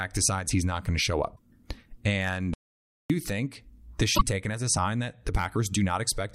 decides he's not going to show up. And do think this should taken as a sign that the Packers do not expect